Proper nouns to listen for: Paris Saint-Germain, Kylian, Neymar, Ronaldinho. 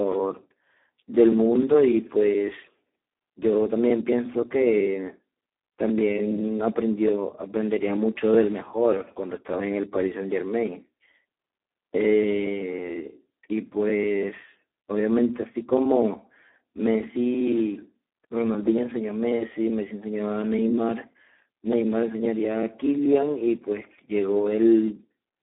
jugador del mundo y pues yo también pienso que también aprendió, aprendería mucho del mejor cuando estaba en el Paris Saint-Germain. Eh, y pues, obviamente, así como Messi, Ronaldinho enseñó a Messi, Messi enseñó a Neymar, Neymar enseñaría a Kylian, y pues llegó el